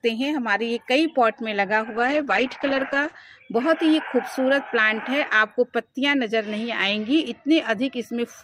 हैं हमारे ये कई पॉट में लगा हुआ है वाइट कलर का बहुत ही ये खूबसूरत प्लांट है आपको पत्तियां नज़र नहीं आएंगी इतने अधिक इसमें